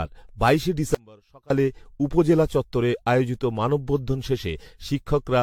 বাইশে ডিসেম্বর সকালে উপজেলা চত্তরে আয়োজিত মানববন্ধন শেষে শিক্ষকরা